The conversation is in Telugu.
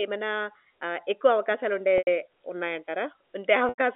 ఏమైనా ఎక్కువ అవకాశాలు ఉండే ఉన్నాయంటారా? ఉంటే అవకాశం